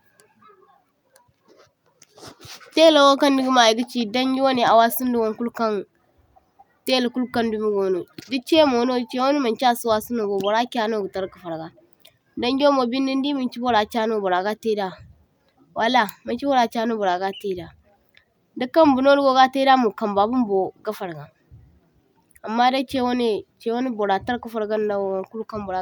toh-toh Tailawo kannigama e gachi dangi wanai aho asinda wankulukaŋ taila kulukaŋ dummi gono, dichai’mono chaiwane maŋchi asi wasino burra cha’no gatar’ka farga, dan jomo bindai nidi manchi burra chano burra gataida wala, manchi burra chano burra gataida, dikambano ni’goga taida mo, kamba bunbo gafarga amma da chaiwane chaiwane burra tarka farganda waŋkulo kaŋ burra